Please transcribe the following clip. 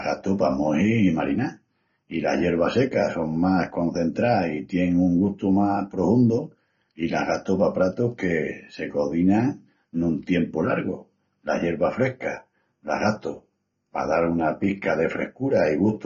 gastu pa mojis i marinás. I las yervas secas son más concentrás i tienin un gustu más prohundu, i las gastu pa pratus que se cozinan nun tiempu largu. Las yervas frescas las gastu pa dal una pisca de frescura i gustu